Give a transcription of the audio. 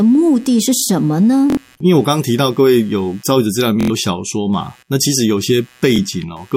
目的是什么呢？因为我刚刚提到，各位有《造诣者》资料里面有小说嘛？那其实有些背景哦，各